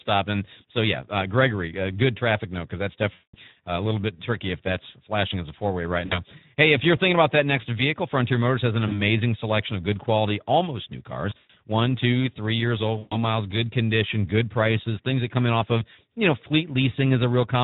stop, and so yeah, uh, Gregory, good traffic note because that's definitely a little bit tricky if that's flashing as a four-way right right Hey, if you're thinking about that next vehicle, Frontier Motors has an amazing selection of good quality, almost new cars. One, two, three years old, miles, good condition, good prices, things that come in off of, you know, fleet leasing is a real common